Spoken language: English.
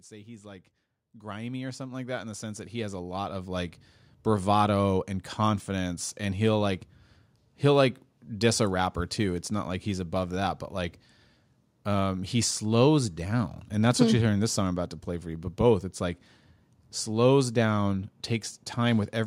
say he's like grimy or something like that in the sense that he has a lot of like bravado and confidence and he'll like he'll like diss a rapper too. It's not like he's above that, but like um, he slows down, and that's what mm-hmm. you're hearing this song I'm about to play for you. But both, it's like slows down, takes time with every